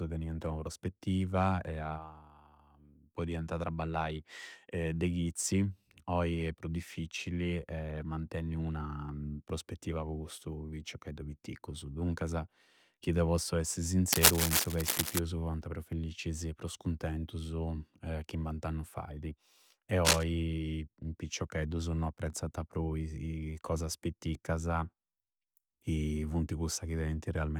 tenianta ua prospettiva e podianta trabballai de chizzi. Oi è pru difficilli mantenni una prospettiva po custu piccioccheddu piutticcus, duncasa chi deu pozzu esse sinzeru penzu ca is pippiusu fuanta pru felliccisi, prus cuntenutsu chimbant'annu faidi; e oi piccioccheddusu non apprezzanta pru i cosas pitticcasa e funti cussa chi teinti realmenti